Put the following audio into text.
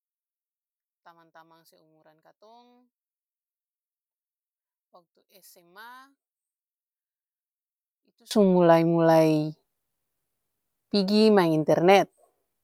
tamang-tamang seumuran katong, waktu sma itu su mulai-mulai pigi maeng internet.